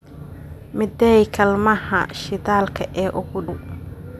meeday kaalmaha shidaalka ee ugu dhow